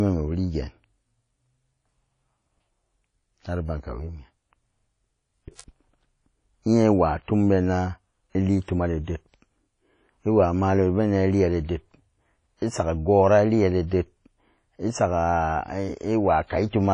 memmebu ligen har ba'anka wemiyan. Nye iwa tumbena ilitum aje ded iwa maroribena ilieje ded isagi gwora ilieje-ded isaga, iwakailuma